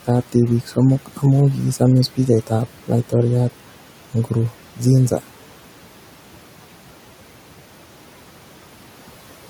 tibiik somok amu kiisamis pichait ab laitoryat Nkurunzinza